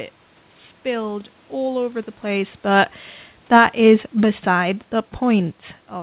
It spilled all over the place, but that is beside the point of